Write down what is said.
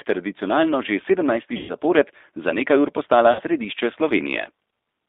tradicionalno že sedemnajstič zapored za nekaj ur postala središče Slovenije.